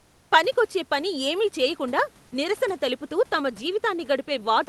పనికొచ్చే పని ఏమీ చేయకుండా నిరసన తెలుపుతూ తమ జీవితాన్ని గడిపే